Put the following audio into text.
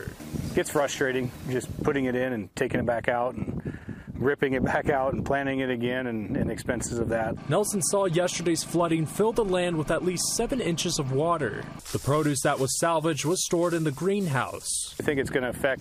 It gets frustrating just putting it in and taking it back out and ripping it back out and planting it again and, and, expenses of that. Nelson saw yesterday's flooding fill the land with at least seven inches of water. The produce that was salvaged was stored in the greenhouse. I think it's going to affect